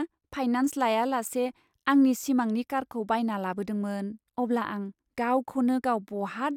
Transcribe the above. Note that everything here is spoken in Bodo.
फाइनान्स लाया लासे आंनि सिमांनि कारखौ बायना लाबोदोंमोन अब्ला आं गावखौनो गाव बहा